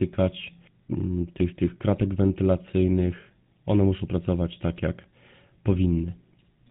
zatykać mm, tych, tych kratek wentylacyjnych. One muszą pracować tak, jak powinny.